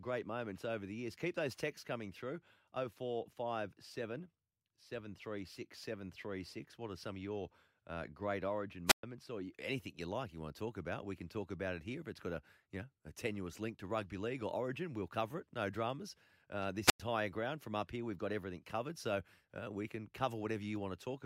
great moments over the years. Keep those texts coming through. 0457 736 736. What are some of your uh, great Origin moments or anything you like you want to talk about. We can talk about it here if it's got a you know a tenuous link to rugby league or Origin. We'll cover it. No dramas. Uh, this higher ground. From up here, we've got everything covered, so uh, we can cover whatever you want to talk